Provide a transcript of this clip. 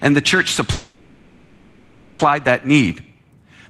and the church supplied that need.